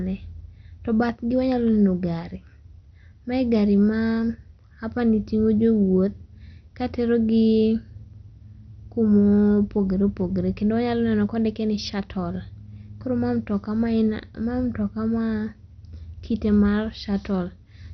to badhgii wanyalo neno [cs gari ,mae gari maa apani ting'o jowuoth katerogii kumoopogore opogoree kendo wanyalo neno kondike ni shuttle, koro maa mtokaa maen maa mtokaa maa, kite mar shuttle